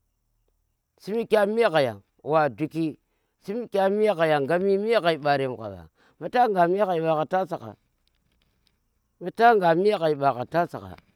shimi kye me ghai wa nduki, shimi kyen me xhayan wa duki shimi kyen me xhayan ngami ma ghai ɓorem xha ɓa, mbu tu nga me ghai ɓagha ta sagha, mbu ta nga meghai mba ta sagha